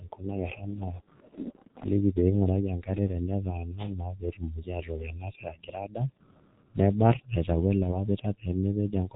ekuna kerra naa ilik pee ing'uraki enkare tenetaana naa pee etumoki aatook ena saa egira aadaa nibarn aitau ele papita pee mepej